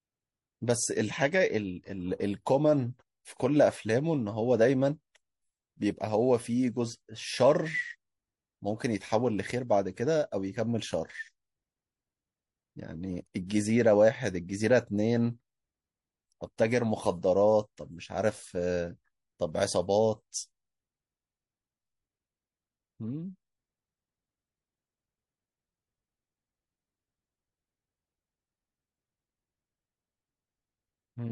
بس الحاجه ال ال الكومن في كل افلامه ان هو دايما بيبقى هو فيه جزء شر ممكن يتحول لخير بعد كده او يكمل شر يعني الجزيره واحد الجزيره اتنين طب تاجر مخدرات طب مش عارف آه، طب عصابات مم،